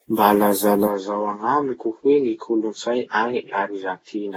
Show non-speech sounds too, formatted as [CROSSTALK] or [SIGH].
[NOISE] Mba lazalazao agnamiko hoe ny kolotsay agny Arzantina?